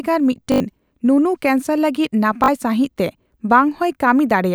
ᱵᱷᱮᱜᱟᱨ ᱢᱤᱫᱴᱟᱝ ᱱᱩᱱᱩ ᱠᱮᱱᱥᱟᱨ ᱞᱟᱹᱜᱤᱫ ᱱᱟᱯᱟᱭ ᱥᱟᱹᱦᱤᱡᱛᱮ ᱵᱟᱝᱦᱚᱸᱭ ᱠᱟᱹᱢᱤ ᱫᱟᱲᱮᱭᱟᱜᱼᱟ